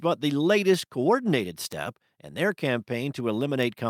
but the latest coordinated step in their campaign to eliminate